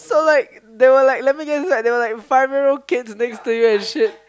so like there were like let me guess inside there were like five year old kids next to you and shit